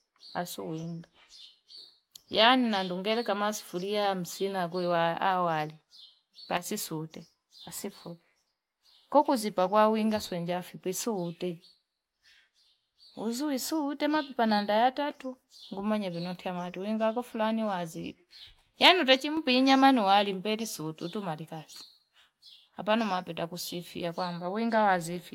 na siulenga yanina ndu ngele kama sufuria hasina awali basi sote nasifuli kukuzipa kwa winga sikunjefi soote uzuri suute na mapipa nanda yatatu ngumanye vinoti ya watu wenga kwa fulani waziiri yan chatimpe nyama nu wali mpeli sutu tu tumali kazi hapana malepa kusifia kwamba wenga wazifia